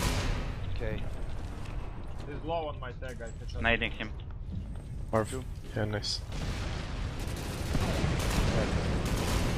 Okay. He's low on my tag, guys. Nading him. Marv. Two. Yeah, nice.